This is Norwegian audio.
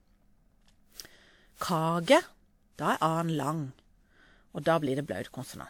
Kage, da er a-en lang, og da blir det blaut konsonant.